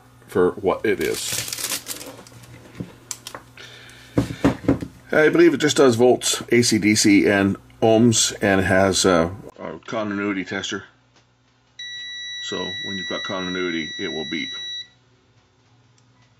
for what it is. I believe it just does volts, AC/DC, and ohms, and has a, a continuity tester. So when you've got continuity, it will beep.